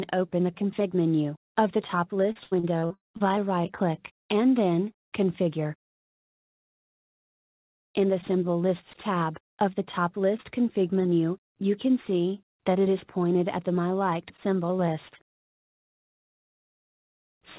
open the config menu, of the top list window, via right click, and then, configure. In the Symbol Lists tab, of the top list config menu, you can see, that it is pointed at the My Liked symbol list.